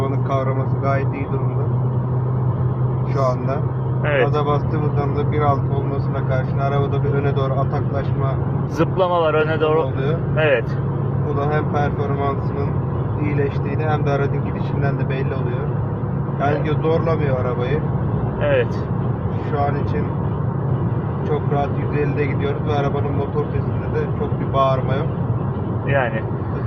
arabanın kavraması gayet iyi durumda. Şu anda. Evet. Gaza bastığımızdan da bir 1.6 olmasına karşın arabada bir öne doğru ataklaşma zıplama var öne doğru. Oluyor. Evet. Bu da hem performansının iyileştiğini hem de aracın gidişinden de belli oluyor. Yani evet. zorlamıyor arabayı. Evet. Şu an için çok rahat 150'de gidiyoruz ve arabanın motor sesinde de çok bir bağırma yok. Yani.